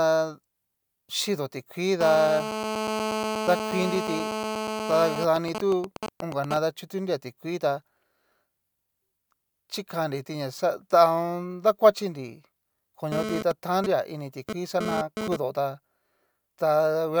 ta chido tikuii da dakuinriti, ta dani tu onga danachutunria tikuii tá chikanriti na xa ta hon. dakuachi nri koñoti ta tannri ini ti kuii xana kudotá, tada nguan